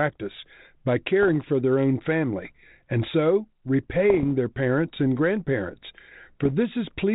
practice by caring for their own family, and so repaying their parents and grandparents, for this is